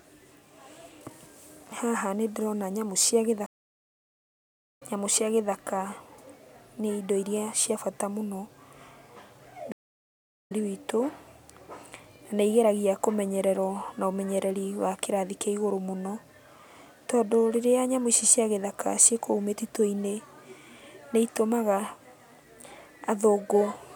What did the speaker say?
Haha nĩndĩrona nyamũ cia gĩthaka, nyamũ cia gĩthaka nĩ indo iria cia bata mũno, witũ. Na nĩigeragia kũmenyererwo na ũmenyereri wa kĩrathi kĩa igũrũ mũno, tondũ rĩrĩa nyamũ ici cia gĩthaka ciĩ kũu mĩtitũ-inĩ, nĩitũmaga athũngũ